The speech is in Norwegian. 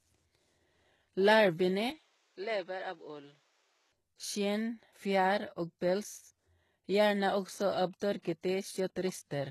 Larvene lever av ull, skinn, fjær og pels, gjerne også av tørkete kjøttrester.